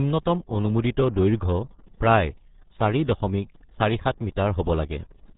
নিম্নতম অনুমোদিত দৈৰ্ঘ্য প্ৰায় ৪.৪৭ মিটাৰ হ'ব লাগে।